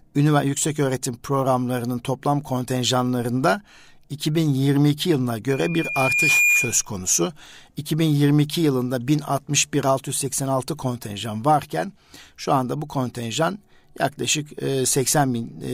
üniversite yüksek öğretim programlarının toplam kontenjanlarında 2022 yılına göre bir artış söz konusu. 2022 yılında 1061.686 kontenjan varken şu anda bu kontenjan yaklaşık 80 e, bin e,